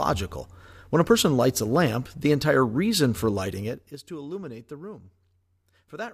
illogical. When a person lights a lamp, the entire reason for lighting it is to illuminate the room. For that